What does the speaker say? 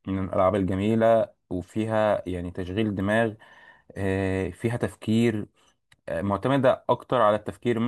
من الألعاب الجميلة وفيها يعني تشغيل دماغ آه، فيها تفكير آه، معتمدة أكتر على التفكير